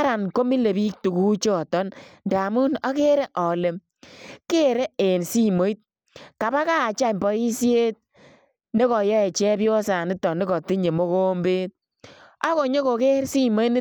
maran ko mile biik tukuchuton ndamun akere ale, kere en simoit. Kabakach any boisiet ne koyoe chepyosaniton ne katinye mokombet, ak nyo koker simoit